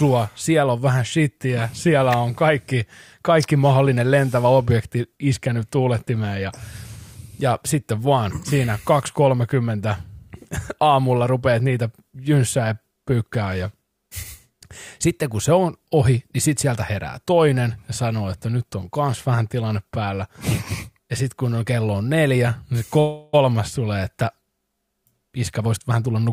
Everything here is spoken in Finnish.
siellä on vähän shittiä, siellä on kaikki, kaikki mahdollinen lentävä objekti iskenyt tuulettimeen ja ja sitten vaan siinä 2.30 aamulla rupeat niitä jynssää ja pyykkää ja sitten kun se on ohi, niin sitten sieltä herää toinen ja sanoo, että nyt on kans vähän tilanne päällä. Ja sitten kun on kello on neljä, niin kolmas tulee, että iskä voisi vähän tulla